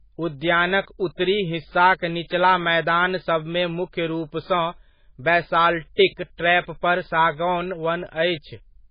उद्यानक उत्तरी हिस्साक निचला मैदान सभमे मुख्य रूपसँ बैसाल्टिक ट्रैप पर सागौन वन अछि।